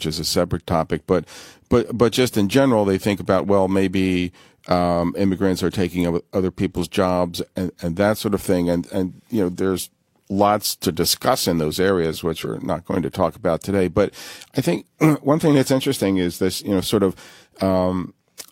is a separate topic. But but but just in general, they think about well, maybe um, immigrants are taking other people's jobs and, and that sort of thing. And and you know, there's lots to discuss in those areas, which we're not going to talk about today. But I think one thing that's interesting is this, you know, sort of. Um,